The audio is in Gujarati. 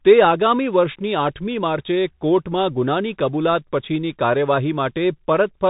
તે આગામી વર્ષની આઠમી માર્ચે કોર્ટમાં ગુનાની કબૂલાત પછીની કાર્યવાહી માટે પરત